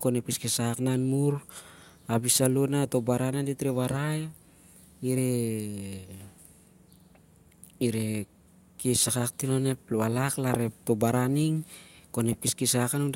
kes akak an mur. Api- saloh nah ep sah nah dit warai i- reh khes akak ting lon ep balak. Ap